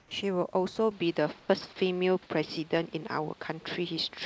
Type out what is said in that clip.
she will also be the first female President in our country's history